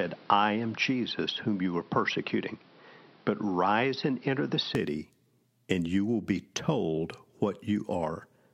I am Jesus whom you are persecuting. But rise and enter the city, and you will be told what you are